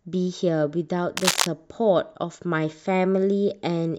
be here without the support of my family and